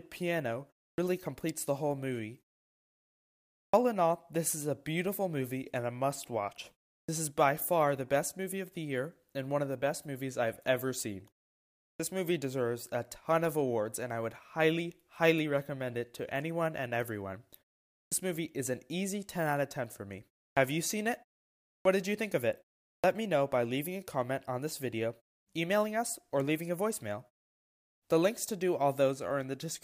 piano, really completes the whole movie. All in all, this is a beautiful movie and a must watch. This is by far the best movie of the year and one of the best movies I've ever seen. This movie deserves a ton of awards, and I would highly, highly recommend it to anyone and everyone. This movie is an easy 10 out of 10 for me. Have you seen it? What did you think of it? Let me know by leaving a comment on this video, emailing us, or leaving a voicemail. The links to do all those are in the